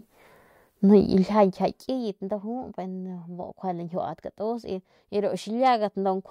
mjau ki kiyet ndu nkjuande lañjiualat katus ru xiliagat